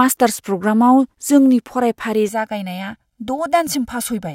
Masters प्र'ग्रामाव जोंनि फरायफारि जागायनाया द' दानसिम फावसयबाय।